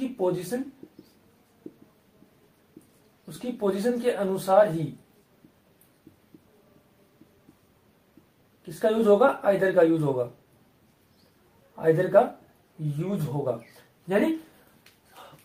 position उसकी position के अनुसार ही किसका यूज होगा आइदर का यूज होगा आइदर का यूज होगा यानी